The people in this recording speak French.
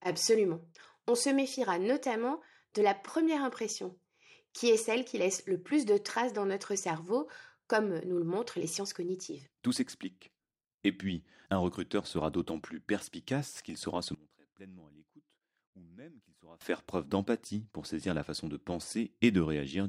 Absolument. On se méfiera notamment de la première impression, qui est celle qui laisse le plus de traces dans notre cerveau, comme nous le montrent les sciences cognitives. Tout s'explique. Et puis, un recruteur sera d'autant plus perspicace qu'il saura se montrer pleinement à l'écoute, ou même qu'il saura faire preuve d'empathie pour saisir la façon de penser et de réagir